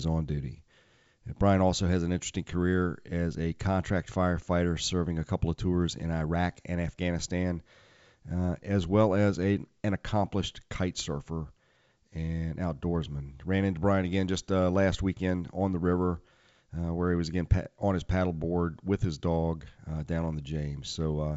on duty. And Brian also has an interesting career as a contract firefighter, serving a couple of tours in Iraq and Afghanistan, uh, as well as a, an accomplished kite surfer and outdoorsman. Ran into Brian again just uh, last weekend on the river uh, where he was again on his paddleboard with his dog uh, down on the James. So uh,